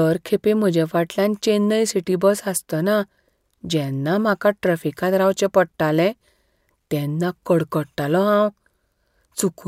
दर खेपे म्हजे फाटल्यान चेन्नई सिटी बस आसतना जेन्ना म्हाका ट्रॅफिकांत रावचें पडटालें तेन्ना कडकडटालों हांव. चुकूनच